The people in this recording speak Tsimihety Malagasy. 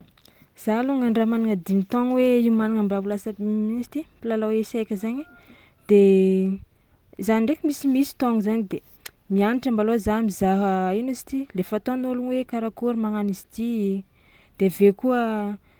Za alôgnany raha managna dimy taogno hoe iomagnana mba ho lasa ino izy ty mpilalao eseka zagny de za ndraiky misimisy tôa an'zainy de mianatra mbalôha za mizaha ino izy ty le fataon'ologno hoe karakôry magnano izy ty de avy eo koa